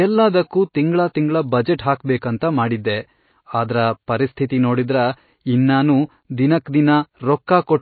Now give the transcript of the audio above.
ಯಲ್ಲಾದಕ್ಕೂ ತಿಂಗ್ಳಾತಿಂಗ್ಳಾ ಬಜೆಟ್ ಹಾಕ್ಬೇಕಂತ ಮಾಡಿದ್ದೆ, ಆದ್ರ ಪರಿಸ್ಥಿತಿ ನೋಡಿದ್ರ ಇನ್ನಾನೂ ದಿನಕ್ದಿನಾ ರೊಕ್ಕ